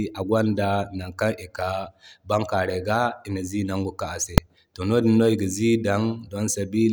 agwanda nan kan iga bankaray ga ina zii nagu ka a se. To no din no iga zii dan don sabili